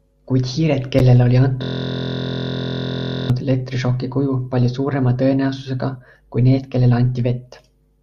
Kuid hiired, kellele oli antud elektrišoki kuju palju suurema tõenäosusega kui need, kellele anti vett.